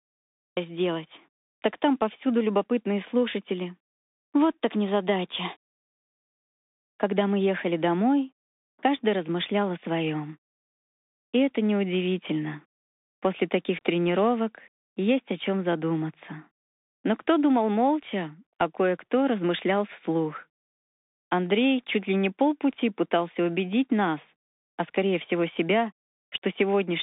спортзале сделать. Так там повсюду любопытные слушатели. Вот так незадача. Когда мы ехали домой, каждый размышлял о своем. И это неудивительно. После таких тренировок есть о чем задуматься. Но кто думал молча, а кое-кто размышлял вслух. Андрей чуть ли не полпути пытался убедить нас, а скорее всего себя, что сегодняшний